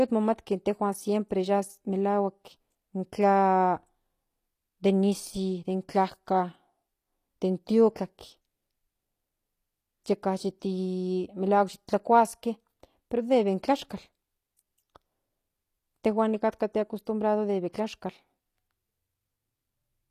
que den tiotlac